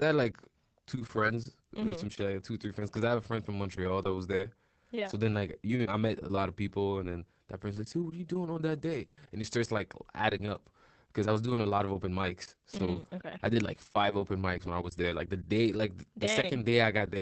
I had like two friends mm-hmm. some shit, like two three friends, cause I have a friend from Montreal that was there. Yeah. So then like you, I met a lot of people, and then that person's like, "So what are you doing on that day?" And it starts like adding up because I was doing a lot of open mics. So mm, okay. I did like five open mics when I was there. Like the day, like the second day I got there,